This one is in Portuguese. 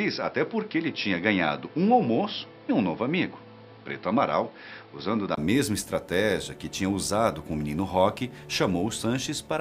até porque ele tinha ganhado um almoço e um novo amigo. Preto Amaral, usando da mesma estratégia que tinha usado com o menino Roque, chamou o Sanches para